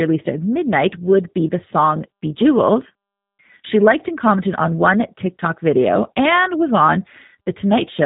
released at midnight would be the song Bejeweled. She liked and commented on one TikTok video and was on The Tonight Show